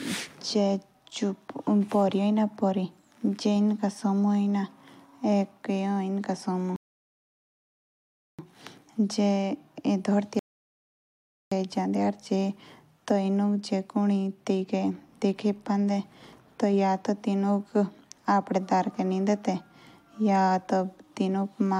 जो परी हैना सी परी जो इनका समुह आइना। एक इंका और एक स्मुह। जे ये धरतीयाच जलि आई। इनुक जे कुड़ी देखे बी पेल। तो तिनकुक अपदे डार्के नाइड ते। हां तिनुक